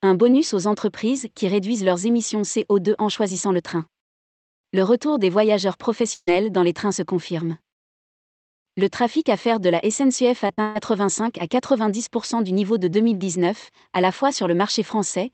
Un bonus aux entreprises qui réduisent leurs émissions CO2 en choisissant le train. Le retour des voyageurs professionnels dans les trains se confirme. Le trafic à faire de la SNCF atteint 85 à 90% du niveau de 2019, à la fois sur le marché français